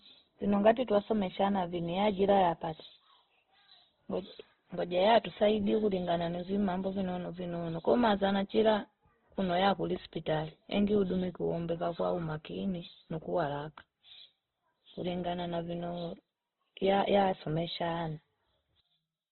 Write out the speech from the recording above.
Sinongati uwenstuwa somesana, vini yaajiayapati. Ngoja tutusaidie, tartuhisi nalieri mambo vinono vinono kuma anza ya chira kunoyaki kuli hospitali. Engudumie kuombe kwakwa umakini nkualaka kulingana na vino yaa somesha ana.